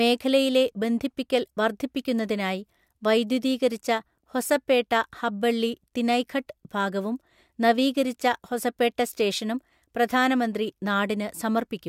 മേഖലയിലെ ബന്ധിപ്പിക്കല്‍ വർദ്ധിപ്പിക്കുന്നതിനായി വൈദ്യുതീകരിച്ച ഹൊസപേട്ട ഹബ്ബള്ളി തിനൈഘട്ട് ഭാഗവും നവീകരിച്ച ഹൊസപേട്ട സ്റ്റേഷനും പ്രധാനമന്ത്രി നാടിന് സമർപ്പിക്കും.